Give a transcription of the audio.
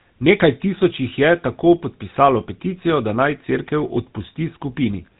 Nekaj tisoč jih je tako podpisalo peticijo, da naj cerkev odpusti skupini.